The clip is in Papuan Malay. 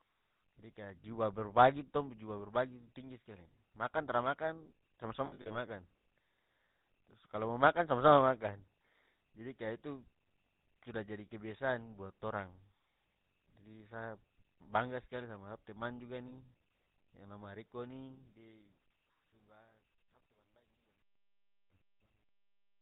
Jadi kaya jiwa berbagi tong pu jiwa berbagi- tu tinggi skali. Makan tra makan, sama-sama tidak makan. Trus kalo mo makan, sama-sama makan. Jadi kaya itu sudah jadi kebiasaan buat torang. Jadi, sa bangga skali sam sa pu teman juga nih yang nama riko nih de su gas sa pu teman baik juga, paling smangat sudah sa paling